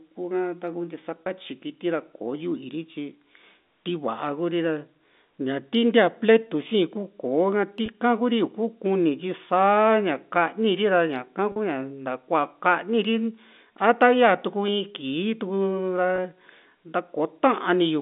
yuku ha taku ntisakatyi kiti ra kò´o yu´yu i tyi tivaa Kuri ra ña tii ntia pletu si kuu koo ha tika ku´ri in kuu kunii tyi saa ña kani ri ra ñaka kuña ntakua kani ri a ta yaa tuku in kii tuu ra ta koo tani yu